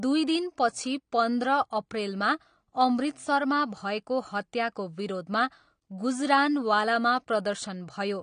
दुई दिनपछि पन्ध्र अप्रेलमा, अमृतसरमा भएको हत्याको विरोधमा गुजरानवालामा प्रदर्शन भयो।